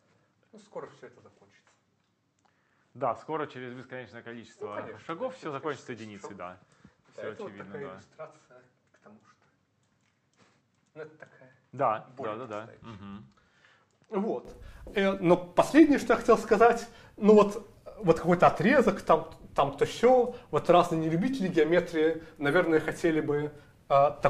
Ну, скоро все это закончится. Да, скоро через бесконечное количество ну, конечно, шагов все закончится единицей, шагов. да. Все да, это очевидно, вот такая да. иллюстрация к тому, что... Ну, это такая... Да, да, да, да. Угу. Вот. Э, но последнее, что я хотел сказать, ну вот, вот какой-то отрезок, там, там то все, вот разные нелюбители геометрии, наверное, хотели бы а, такой